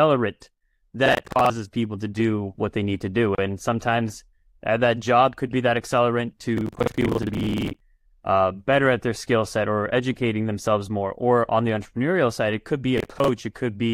accelerant that causes people to do what they need to do, and sometimes uh, that job could be that accelerant to push people to be uh, better at their skill set or educating themselves more. Or on the entrepreneurial side, it could be a coach, it could